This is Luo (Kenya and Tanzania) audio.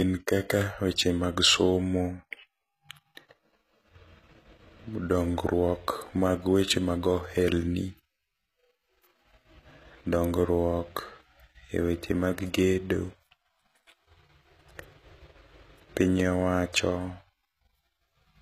gin kaka weche mag somo, dongruok mag weche mag ohelni, dongruok e weche mag gedo, piny owacho,